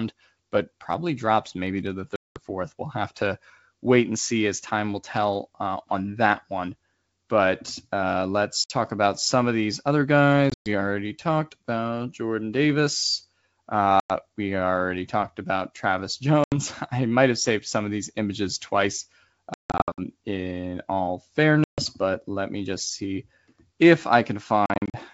but probably drops maybe to the third fourth. We'll have to wait and see as time will tell uh, on that one. But uh, let's talk about some of these other guys. We already talked about Jordan Davis. Uh, we already talked about Travis Jones. I might have saved some of these images twice um, in all fairness, but let me just see if I can find